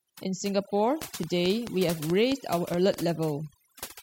in Singapore today we have raised our alert level